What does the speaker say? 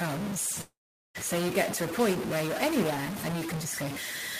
becomes. So you get to a point where you're anywhere and you can just go